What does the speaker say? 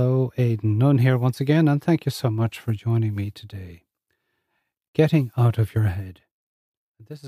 Hello, Aidan Noone here once again, and thank you so much for joining me today. Getting out of your head. And this is